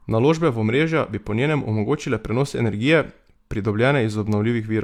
Naložbe v omrežja bi po njenem omogočile prenos energije, pridobljene iz obnovljivih